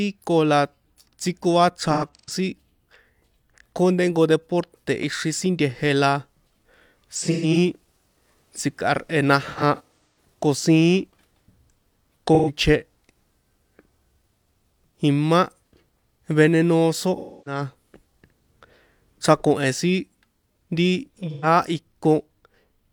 ri iko la ntsíkoa chrakon sin kjóndé jnko deporte ixri sin nte̱je̱ la siín tsi̱ka̱rꞌe naja ko siín konche imá venenosó chráko̱hen sin ri yaá ikon